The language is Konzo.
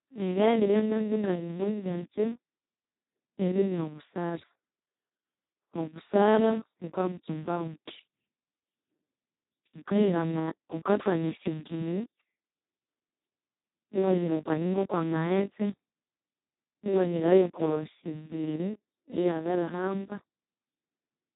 Ebyalya ebyanganza ingalya omo ngyakya, ly'erinywa obusara, obusara wukabutsumba wuthya; wukahira amaghe wukathwana esigiri, iwahira oko nyungu kw'amaghetse, iwahira y'oko sigiri, iyabirihamba,